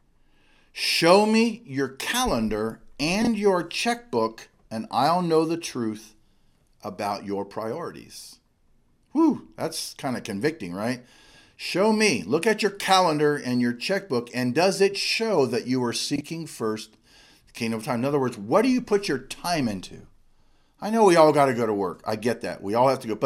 Show me your calendar and your checkbook, and I'll know the truth about your priorities. Whew, that's kind of convicting, right? Show me, look at your calendar and your checkbook, and does it show that you are seeking first the kingdom of time. In other words, what do you put your time into? I know we all got to go to work. I get that. We all have to go.